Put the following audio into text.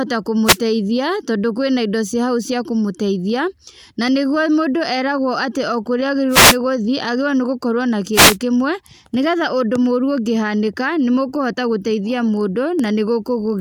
kũmũteithia, tondũ kwĩna indo ciĩ hau ciakũmũteithia, na nĩguo mũndũ eragwo atĩ o kũrĩa agĩrĩirwo nĩgũthiĩ, agĩrĩirwo nĩgũkorwo na kĩndũ kĩmwe, nĩgetha ũndũ mũru ũngĩhanĩka, nĩmũkũhota gũteithia mũndũ, na